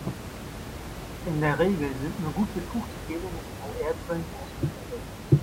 In der Regel sind nur gut betuchte Gamer mit VR-Brillen ausgestattet.